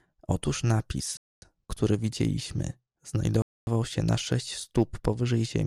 "Otóż napis, który widzieliśmy, znajdował się na sześć stóp powyżej ziemi."